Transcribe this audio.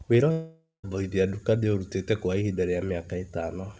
Wĩra gũkomborithia duka ndĩũrutĩte kwa ihinda rĩa mĩaka ĩtano.